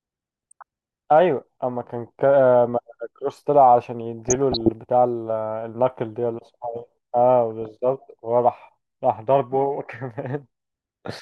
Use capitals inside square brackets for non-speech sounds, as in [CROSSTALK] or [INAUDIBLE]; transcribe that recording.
ايوه اما كان ك... أما كروس طلع علشان يديله البتاع ال- النكل دي ولا اسمها ايه اه بالظبط وراح راح ضربه [LAUGHS] هو كمان